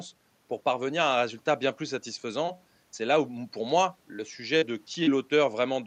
pour parvenir à un résultat bien plus satisfaisant c'est là où, pour moi, le sujet de qui est l'auteur vraiment de